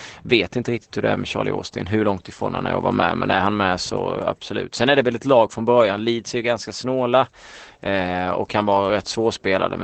Vet inte riktigt hur det är med Charlie Austin, hur långt ifrån han är att vara med. Men är han med så absolut. Sen är det väl ett lag från början. Leeds är ganska snåla eh, och kan vara rätt svårspelade.